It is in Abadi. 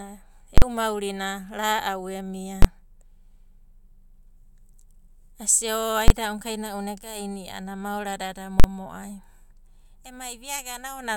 e'u maurina ra'au emia. Asia o aida'una kaina'una egainia a'ana maoradada momo'ai. Emai va iagana